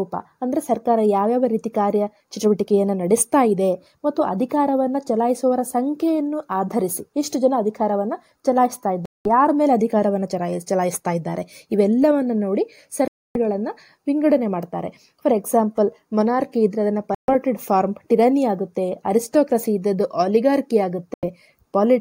ಅಂದರೆ ಸರ್ಕಾರ ಯಾವ್ಯಾವ ರೀತಿ ಕಾರ್ಯ ಚಟುವಟಿಕೆಯನ್ನು ನಡೆಸ್ತಾ ಇದೆ ಮತ್ತು ಅಧಿಕಾರವನ್ನು ಚಲಾಯಿಸುವವರ ಸಂಖ್ಯೆಯನ್ನು ಆಧರಿಸಿ ಎಷ್ಟು ಜನ ಅಧಿಕಾರವನ್ನು ಚಲಾಯಿಸ್ತಾ ಇದ್ದಾರೆ ಯಾರ ಮೇಲೆ ಅಧಿಕಾರವನ್ನು ಚಲಾಯ ಚಲಾಯಿಸ್ತಾ ಇದ್ದಾರೆ ಇವೆಲ್ಲವನ್ನು ನೋಡಿ ಸರ್ಕಾರಗಳನ್ನು ವಿಂಗಡಣೆ ಮಾಡ್ತಾರೆ ಫಾರ್ ಎಕ್ಸಾಂಪಲ್ ಮೊನಾರ್ಕಿ ಇದ್ರೆ ಅದನ್ನು ಪರ್ವರ್ಟೆಡ್ ಫಾರ್ಮ್ ಟಿರನಿ ಆಗುತ್ತೆ ಅರಿಸ್ಟ ಅರಿಸ್ಟೋಕ್ರಸಿ ಇದ್ದದ್ದು ಆಲಿಗಾರ್ಕಿ ಆಗುತ್ತೆ ಪಾಲಿಟಿ